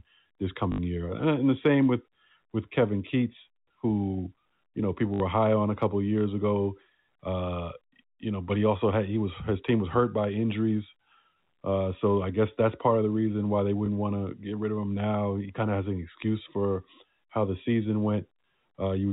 this coming year, and, and the same with with Kevin Keatts, who you know people were high on a couple years ago. Uh, you know, but he also had he was his team was hurt by injuries. Uh, so I guess that's part of the reason why they wouldn't want to get rid of him now. He kind of has an excuse for how the season went. Uh, you would